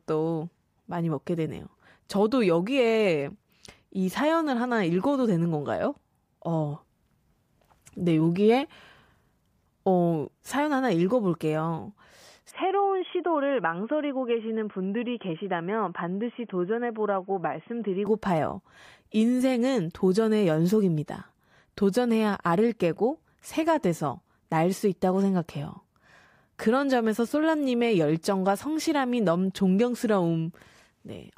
또 많이 먹게 되네요. 저도 여기에 이 사연을 하나 읽어도 되는 건가요? 어. 네, 여기에, 어, 사연 하나 읽어볼게요. 새로운 시도를 망설이고 계시는 분들이 계시다면 반드시 도전해보라고 말씀드리고파요. 인생은 도전의 연속입니다. 도전해야 알을 깨고 새가 돼서 날 수 있다고 생각해요. 그런 점에서 솔라님의 열정과 성실함이 넘 존경스러움. 네.